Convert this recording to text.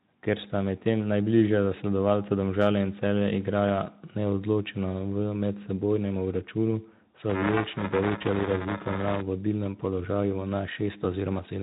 Ker sta medtem najbližja zasledovalca Domžale in Celje igrala neodločeno v medsebojnem obračunu, so vijolični povečali razliko na vodilnem položaju na šest oziroma